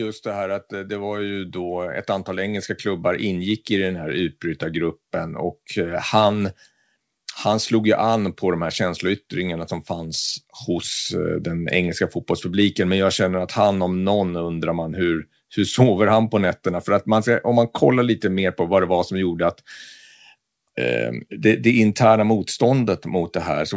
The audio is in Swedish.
just det här att eh, det var ju då ett antal engelska klubbar ingick i den här utbrytargruppen och eh, han, han slog ju an på de här känsloyttringarna som fanns hos eh, den engelska fotbollspubliken. Men jag känner att han om någon undrar man hur, hur sover han på nätterna? För att man, om man kollar lite mer på vad det var som gjorde att Ehm, det, det, interna motståndet mot det här så